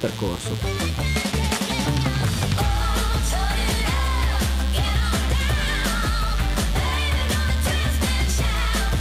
percorso.